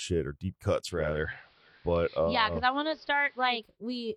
shit, or deep cuts rather. But uh, yeah, because I want to start like we,